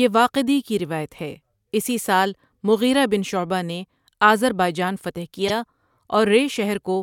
یہ واقدی کی روایت ہے، اِسی سال مغیرہ بن شعبہ نے آذربائیجان فتح کیا اور رَے شہر کو